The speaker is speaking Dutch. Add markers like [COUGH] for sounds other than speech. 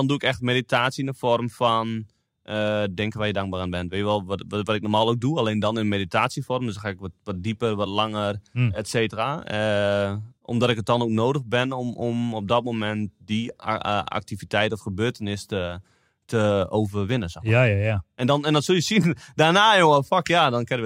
doe ik echt meditatie in de vorm van eh, denken waar je dankbaar aan bent. Weet je wel, wat, wat, ik normaal ook doe, alleen dan in meditatievorm. Dus dan ga ik wat, wat dieper, wat langer, hmm. et cetera. Eh, omdat ik het dan ook nodig ben om, om op dat moment die activiteit of gebeurtenis te, te overwinnen. Zeg maar. Ja, ja, ja. En dan, en dan zul je zien, [LAUGHS] daarna jongen, fuck ja, dan kennen